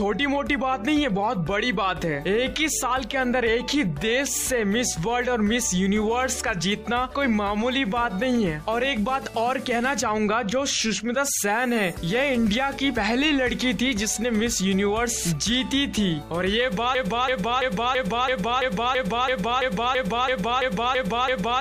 छोटी मोटी बात नहीं है बहुत बड़ी बात है एक ही साल के अंदर एक ही देश से मिस वर्ल्ड और मिस यूनिवर्स का जीतना कोई मामला मामूली बात नहीं है और एक बात और कहना चाहूंगा जो सुष्मिता सेन है यह इंडिया की पहली लड़की थी जिसने मिस यूनिवर्स जीती थी और ये बात